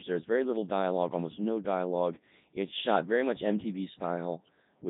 There's very little dialogue, almost no dialogue. It's shot very much MTV style,